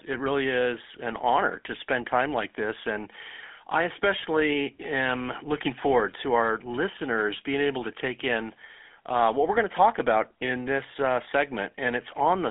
it really is an honor to spend time like this, and I especially am looking forward to our listeners being able to take in uh, what we're going to talk about in this uh, segment, and it's on the